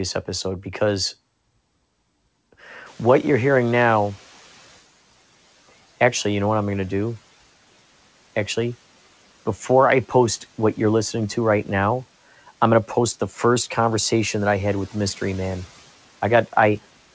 episode because what you're hearing now, actually, you know what I'm going to do? Actually, before I post what you're listening to right now, I'm going to post the first conversation that I had with the mystery man. I got I